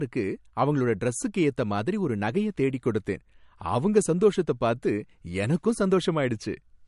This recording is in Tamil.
அவங்களோட டிரஸ்ஸுக்கு ஏத்தமாதிரி ஒரு நகைய தேடிக் கொடுத்தேன், அவங்க சந்தோஷத்த பார்த்து எனக்கும் சந்தோஷமாயிடுச்சு